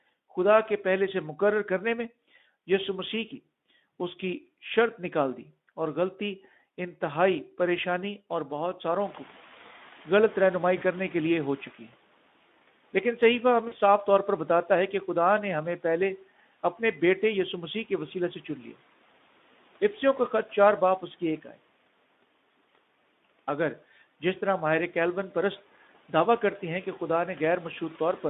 خدا کے پہلے سے مقرر کرنے میں یسو مسیح کی اس کی شرط نکال دی اور غلطی انتہائی پریشانی اور بہت ساروں کو غلط رہنمائی کرنے کے لیے ہو چکی ہے لیکن صحیفہ ہمیں صاف طور پر بتاتا ہے کہ خدا نے ہمیں پہلے اپنے بیٹے یسو مسیح کے وسیلہ سے چن لیا افسیوں کا خط چار باپ اس کی ایک آئے تھے اگر جس طرح ماہر کیلون پرست دعویٰ کرتے ہیں کہ خدا نے غیر مشروط طور